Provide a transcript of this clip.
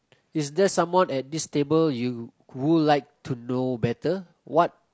is there someone at this table you'll like to know better what